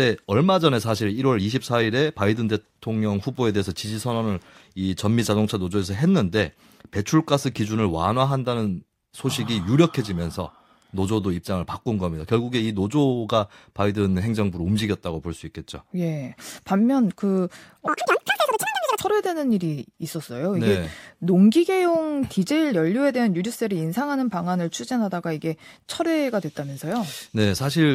얼마 전에 사실 1월 24일에 바이든 대통령 후보에 대해서 지지 선언을 이 전미 자동차 노조에서 했는데 배출가스 기준을 완화한다는 소식이 아. 유력해지면서 노조도 입장을 바꾼 겁니다. 결국에 이 노조가 바이든 행정부를 움직였다고 볼 수 있겠죠. 예. 반면 그 어, 한편 프랑스에서도 친환경 규제가 철회되는 일이 있었어요. 이게 네. 농기계용 디젤 연료에 대한 유류세를 인상하는 방안을 추진하다가 이게 철회가 됐다면서요? 네, 사실